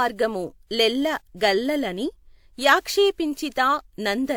లెల్ల గల్ల లని యాక్షేపించితా నందఱన్